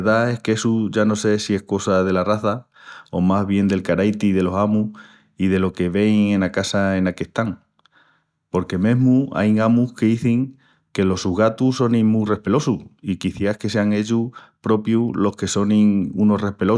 verdá es qu'essu ya no sé si es cosa dela raza o más del caraiti delos amus i delo que vein ena casa ena qu'están. Porque mesmu ain amus qu'izin que los gatus sonin mu respelosus i quiciás que sean ellus propius los que sonin unus respelosus